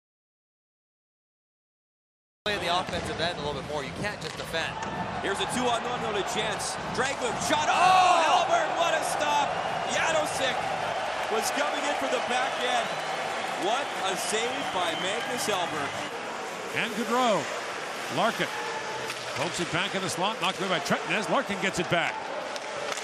play the offensive end a little bit more. You can't just defend. Here's a two-on-one, though, to Chance. Dragler shot. Oh, Albert! Oh, Halbert, what a stop. Yadosik was coming in for the back end. What a save by Magnus Halbert. And Goodrow. Larkin. Pokes it back in the slot. Knocked away by Trenton as Larkin gets it back.